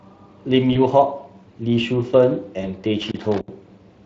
Lim Yew Hock Lee Shu Fen and Tay Chee Toh